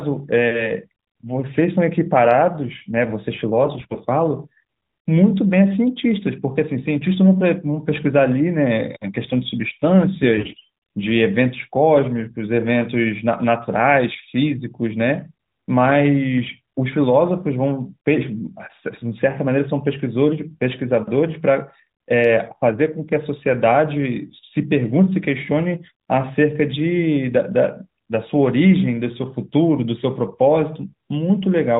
é, vocês são equiparados, né? Vocês filósofos que eu falo, muito bem a cientistas, porque assim, cientistas vão, pre- vão pesquisar ali, né, a questão de substâncias, de eventos cósmicos, eventos na- naturais, físicos, né? Mas os filósofos vão, pes- de certa maneira, são pesquisadores, pesquisadores para fazer com que a sociedade se pergunte, se questione acerca de, da, da, da sua origem, do seu futuro, do seu propósito. Muito legal,